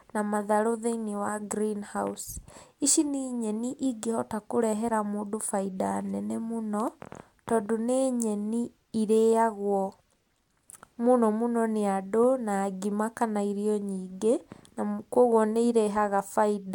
na matharũ thĩinĩ wa green house. Ici nĩ nyeni ingĩhota kũrehera mũndũ bainda nene mũno, tondũ nĩ nyeni ĩrĩagwo mũno mũno nĩ andũ, na ngima kana irio nyingĩ, na koguo nĩ irehaga bainda